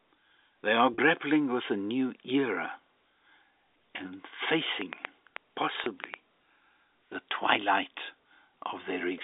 They are grappling with a new era and facing, possibly, the twilight of their